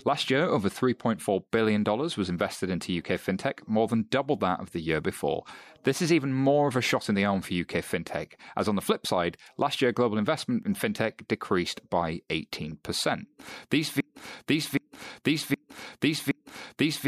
Last year, over $3.4 billion was invested into UK fintech, more than double that of the year before. This is even more of a shot in the arm for UK fintech, as on the flip side, last year global investment in fintech decreased by 18%. These VC terms